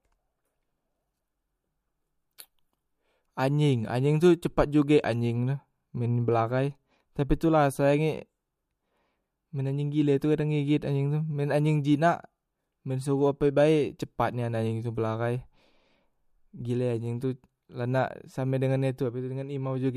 anyeng, anyeng tu cepat juge anyeng tu men belahai, tapi tula sayange men anjeng gile tu kadang geget anjeng gile tu, men anjeng jinak men suhu ape bae cepat nian anjeng tu belahai, gile anjeng tu la nak same dengan itu he tu dengan imau juge